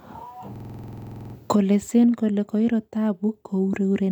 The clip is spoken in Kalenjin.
Komwa Sane kole koiro taabu kourereni